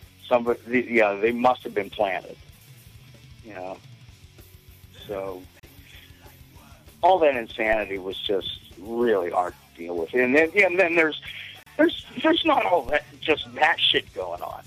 Somebody, yeah, they must have been planted. You know. So all that insanity was just really art deal with. And then, and then there's there's there's not all that just that shit going on.